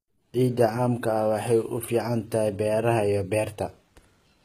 Ciidda caamka ah waxay u fiican tahay beeraha iyo beerta.